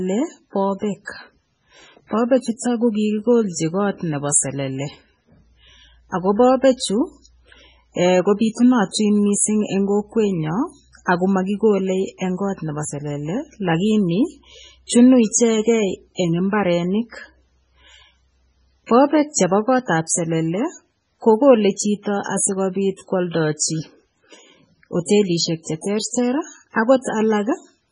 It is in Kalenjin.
bobebk ako bobek Chu Komi kot ap sele ako bobek chuu kopitunatik mising Eng kot ap selele alot alak